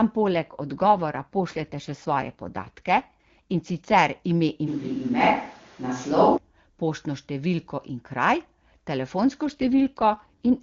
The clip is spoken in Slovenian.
nam poleg odgovora pošljete še svoje podatke, in sicer ime in priimek, naslov, poštno številko in kraj, telefonsko številko in